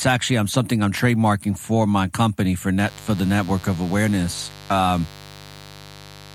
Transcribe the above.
actually I'm um, something I'm trademarking for my company for net for the network of awareness. Um,